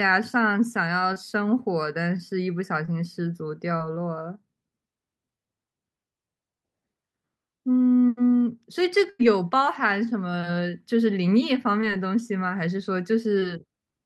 崖上想要生火，但是一不小心失足掉落了？嗯，嗯所以这个有包含什么就是灵异方面的东西吗？还是说就是